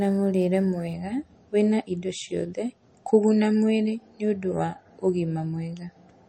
miurire mwega wĩna indo cia kuguna mwĩrĩ nĩũndũ wa ũgima mwega